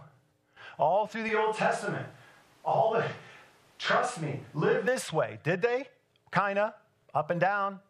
All through the Old Testament, all the trust me, live this way. Did they? Kinda, up and down.